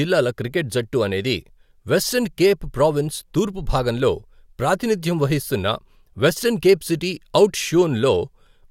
జిల్లాల క్రికెట్ జట్టు అనేది వెస్ట్రన్ కేప్ ప్రావిన్స్ తూర్పు భాగంలో ప్రాతినిధ్యం వహిస్తున్న Western Cape city Oudtshoorn లో